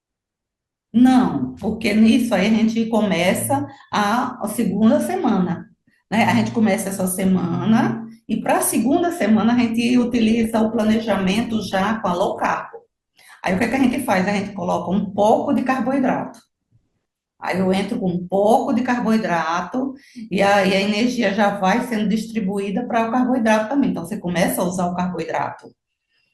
Não, porque nisso aí a gente começa a, a segunda semana, né? A gente começa essa semana e para a segunda semana a gente utiliza o planejamento já com a low carb. Aí o que é que a gente faz? A gente coloca um pouco de carboidrato Aí eu entro com um pouco de carboidrato e aí a energia já vai sendo distribuída para o carboidrato também. Então você começa a usar o carboidrato